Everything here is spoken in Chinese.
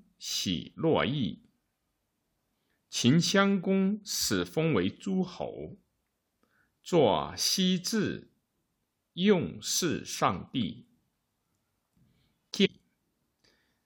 徙洛邑，秦襄公始封为诸侯，作西至，用事上帝，建矣。